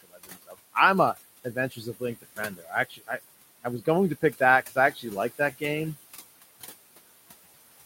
and Legend of Zelda. I'm a Adventures of Link defender. I actually I I was going to pick that because I actually like that game.